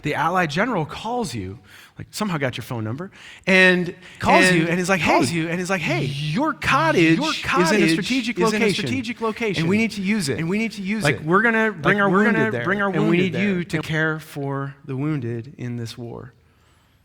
the Allied general calls you, like, somehow got your phone number, and calls you and is like, hey, your cottage is in a strategic location, and we need to use it. Like, we're going to bring our wounded there, and we need you to care for the wounded in this war.